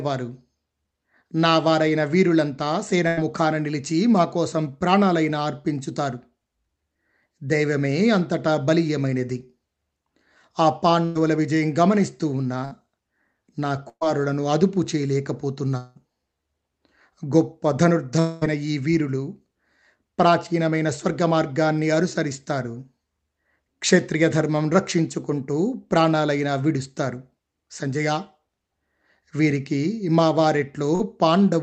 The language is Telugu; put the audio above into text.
నా వారైన వీరులంతా సేనాముఖాన నిలిచి మాకోసం ప్రాణాలైన అర్పించుతారు దైవమే అంతటా బలీయమైనది ఆ పాండవుల విజయం గమనిస్తూ ఉన్నా నా కుమారులను అదుపు చేయలేకపోతున్నాను గొప్ప ధనుర్ధరులైన ఈ వీరులు ప్రాచీనమైన స్వర్గ మార్గాన్ని అనుసరిస్తారు క్షత్రియ ధర్మం రక్షించుకుంటూ ప్రాణాలైన విడుస్తారు సంజయ వీరికి మా వారిట్లో పాండవులు